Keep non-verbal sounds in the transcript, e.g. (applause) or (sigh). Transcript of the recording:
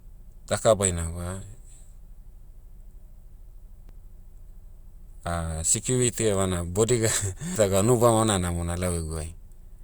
Daka baina gwa, (hesitation) security evana bodiga- (laughs) baitaga unu bamona namona lau egu'ai.